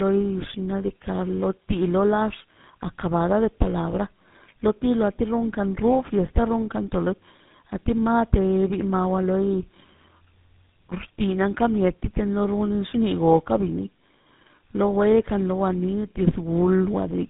loi xna' diika' lo ti loi lax akabada del palabra lo tilo runkan rufles kan runkan to loi a ti mate bi mawa loi rtinan ka mieti te lo rungan llini okan bini lo wenkan o anitis wolna loi luadi